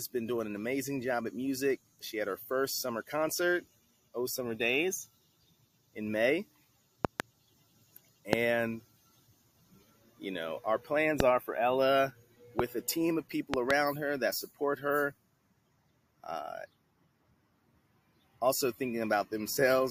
has been doing an amazing job at music. She had her first summer concert Oh Summer Days in May. And, you know, our plans are for Ella with a team of people around her that support her. Uh, also thinking about themselves